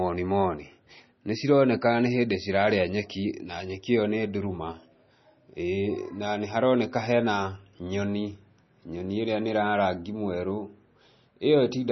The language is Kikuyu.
kĩmonimoni. Nĩ cironeka nĩ hĩndĩ cirarĩa nyeki na nyeki io nĩ nduru ma, ĩĩ, na nĩharoneka hena nyoni, nyoni ĩrĩa nĩ ya rangi mwerũ. ĩyo ĩtindaga